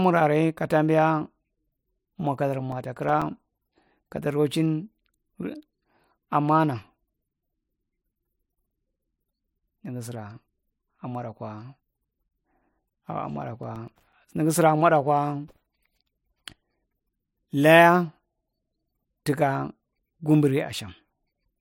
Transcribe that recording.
mur arreye kataabiya mwa kadar mwa takira kadar rochin, ammana nigi rira amwaɗa kwa a’a moda kwa nigi sira ammada kwa laya tuka gumbiri asham.